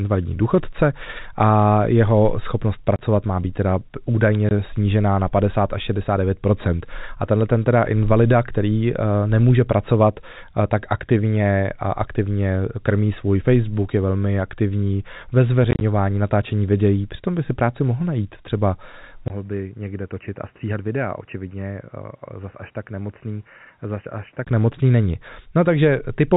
invalidní důchodce a jeho schopnost pracovat má být teda údajně snížená na 50 až 69 A tenhle ten teda invalida, který eh, nemůže pracovat, eh, tak aktivně, aktivně krmí svůj Facebook, je velmi aktivní ve zveřejňování, natáčení nevědějí, přitom by si práci mohl najít, třeba mohl by někde točit a stříhat videa, očividně eh, zas až tak nemocný, zas až tak nemocný není. No takže